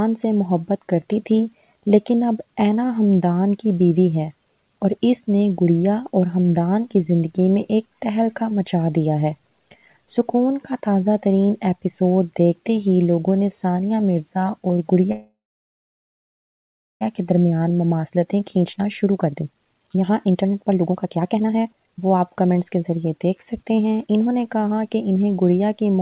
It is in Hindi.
से मोहब्बत करती थी लेकिन अब ऐना हमदान की बीवी है और इसने गुड़िया और हमदान की ज़िंदगी में एक तहलका मचा दिया है सुकून का ताज़ा तरीन एपिसोड देखते ही लोगों ने सानिया मिर्ज़ा और गुड़िया के दरमियान ममासलतें खींचना शुरू कर दी यहाँ इंटरनेट पर लोगों का क्या कहना है वो आप कमेंट्स के ज़रिए देख सकते हैं इन्होंने कहा कि इन्हें गुड़िया की